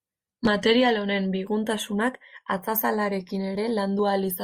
Material honen biguntasunak, atzazalarekin ere landu ahal